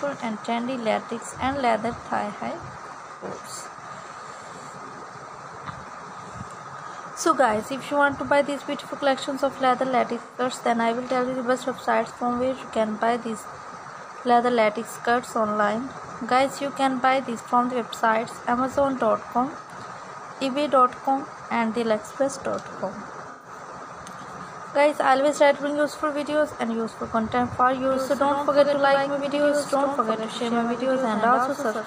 and trendy latex and leather thigh high boots. so guys if you want to buy these beautiful collections of leather latex skirts then i will tell you the best websites from where you can buy these leather latex skirts online guys you can buy these from the websites amazon.com ebay.com and aliexpress.com guys always try to bring useful videos and useful content for you so don't forget to like my videos don't forget to share my videos and also subscribe